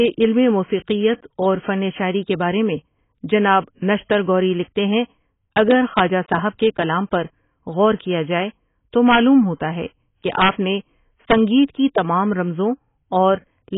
کے علم موسیقیت اور فن شاعری کے بارے میں جناب نشتر گوری لکھتے ہیں اگر خواجہ صاحب کے کلام پر غور کیا جائے تو معلوم ہوتا ہے کہ آۤپ نے سنگیت کی تمام رمزوں اور